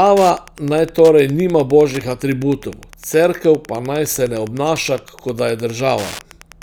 Država naj torej nima božjih atributov, Cerkev pa naj se ne obnaša, kot da je država.